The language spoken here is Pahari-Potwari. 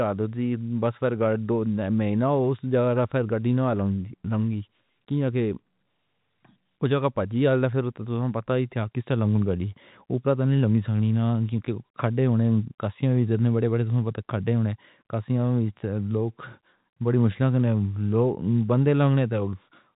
یاد آندی اے۔ بس فیر دو مہینے ایں جگہ تے گاڑی نئیں آویسی، کیونکہ پچھلی عادت سی تاں پتہ سی کہ گاڑیاں کین٘ویں لڳسن۔ کجھ وڈے وڈے کھڈّے نی، کجھ لوک وڈی مشق کردے نی۔ لوک ایویں لڳدے